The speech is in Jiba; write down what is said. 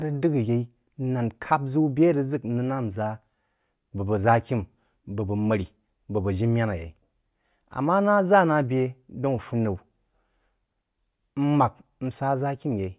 rəg d’əg yeí nán kap ʒəu bé a rəg ʒək n rəg nám ʒás, bú bəg ʒakim, bu bəg mārí, bū bəg jiməná yeí. Ammá na ʒá ná bé daún fūnaú, n māk n sá ʒakim yeí